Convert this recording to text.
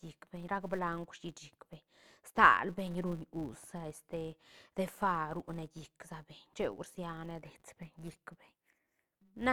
llic beñ rac blauk shishik beñ stal beñ ruñ us este defá rune llic sa beñ cheu rsiane dets beñ llic beñ na